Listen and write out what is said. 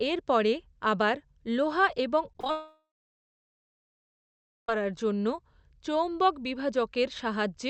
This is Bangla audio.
এর পরে, আবার, লোহা এবং করার জন্য, চৌম্বক বিভাজকের সাহায্যে